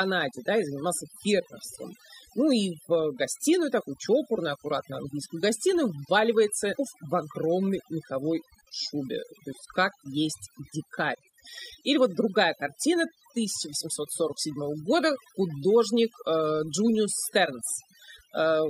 Канаде, да, и занимался фермерством. Ну и в гостиную, такую чопорную, аккуратную английскую гостиную, вваливается в огромной меховой шубе, то есть как есть дикарь. Или вот другая картина, 1847 года художник э, Джуниус Стернс. Э,